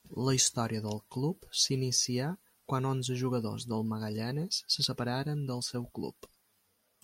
La història del club s'inicià quan onze jugadors del Magallanes se separaren del seu club.